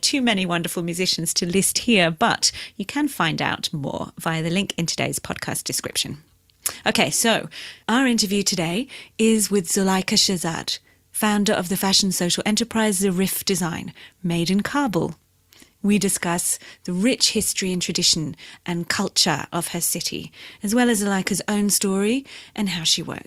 too many wonderful musicians to list here, but you can find out more via the link in today's podcast description. Okay, so our interview today is with Zolaykha Sherzad, founder of the fashion social enterprise Zarif Design, made in Kabul. We discuss the rich history and tradition and culture of her city, as well as Zolaykha's own story and how she